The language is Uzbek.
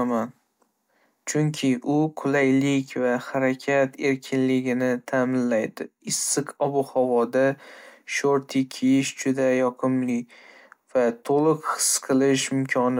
ko'raman, chunki u qulaylik va harakat erkinligini ta'minlaydi. Issiq ob-havoda shorti kiyish juda yoqimli va to'liq his qilish imkoniyatini